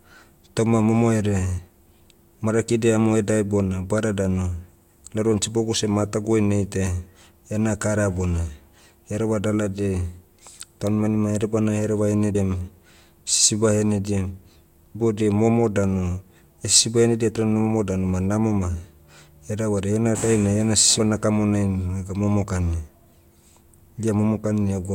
tauma momoherea, marakidia amo edae bona bada danu, lau dan sibogu seh mataguai naitaia, ena kara bona, hereva daladiai, taunmanima edebana ehereva henidiam, sisiba henidiam, ibodiai momo danu, esisiba henidia taudia momo danu ma namo ma, edavari heina dainai ena sisiba nakamonaim naga momokani. Ia momokani